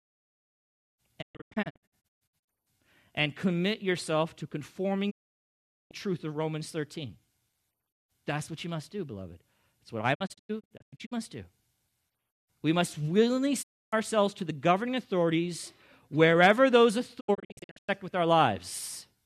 and repent and commit yourself to conforming truth of Romans 13. That's what you must do, beloved. That's what I must do. That's what you must do. We must willingly ourselves to the governing authorities wherever those authorities intersect with our lives